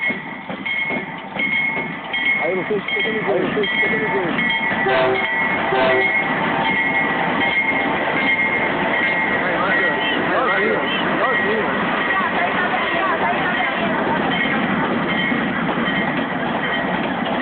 Aí vocês ficam dando banho. Aí, lá, novinho.